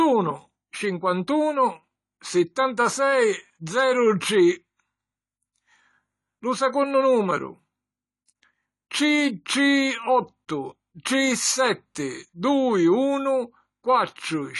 novantunu cinquantunu sittantasei zeru tri. Lu secunnu nùmeru: tri tri ottu tri setti dui unu quattru